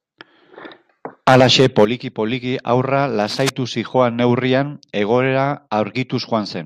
Halaxe, poliki-poliki haurra lasaituz zihoan neurrian, egoera argituz joan zen.